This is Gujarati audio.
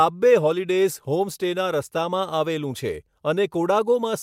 કાબબે હોલિડેઝ હોમસ્ટેના રસ્તામાં આવેલું છે અને કોડાગોમાં